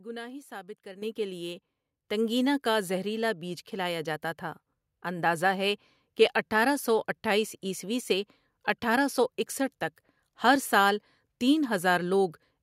گناہی ثابت کرنے کے لیے تنگینا کا زہریلا بیج کھلایا جاتا تھا اندازہ ہے کہ اٹھارہ سو اٹھایس عیسوی سے اٹھارہ سو اکسٹھ تک ہر سال تین ہزار لوگ